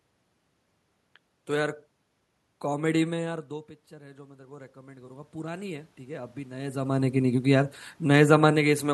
तो यार कॉमेडी में यार दो पिक्चर है जो मैं तेरे को रेकमेंड करूंगा पुरानी है ठीक है अभी नए जमाने की नहीं क्योंकि यार नए जमाने के इसमें